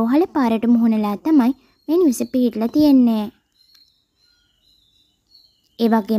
රෝහල පාරට මුහුණලා තමයි මේ නිවස පිහිටලා තියෙන්නේ. ඒ වගේම